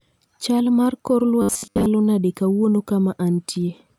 Chal mar kor lwasi chalo nade kawuono kama antie